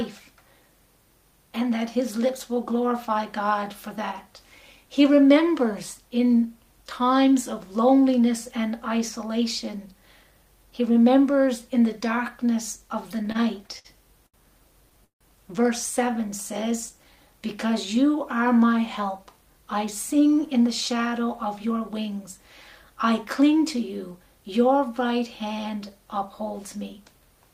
life and that his lips will glorify God for that. He remembers in times of loneliness and isolation. He remembers in the darkness of the night. Verse 7 says, Because you are my help, I sing in the shadow of your wings. I cling to you, your right hand upholds me.